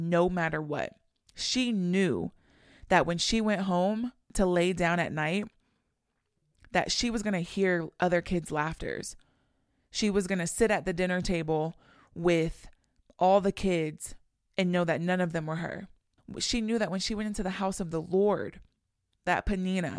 no matter what. She knew that when she went home to lay down at night, that she was going to hear other kids' laughters she was going to sit at the dinner table with all the kids and know that none of them were her. She knew that when she went into the house of the Lord, that Peninnah,